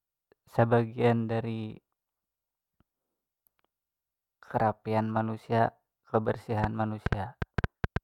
sebagian dari kerapian manusia kebersihan manusia